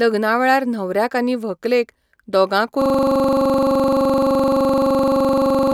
लग्ना वेळार न्हवऱ्याक आनी व्हंकलेक दोगांयकूय